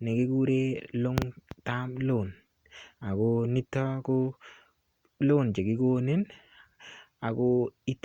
nekikure long term loan ako nito ko loan chekikonin ako